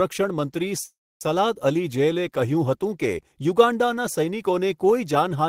સંરક્ષણ મંત્રી Salad Ali જેલેએ કહ્યું હતું કે યુગાન્ડાના સૈનિકોને કોઈ જાનહાનિ